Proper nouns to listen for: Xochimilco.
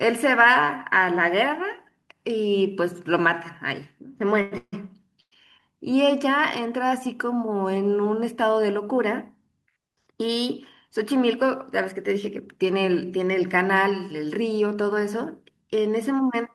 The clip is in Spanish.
él se va a la guerra y pues lo matan ahí, se muere. Y ella entra así como en un estado de locura y Xochimilco, ya ves que te dije que tiene el, tiene el canal, el río, todo eso. En ese momento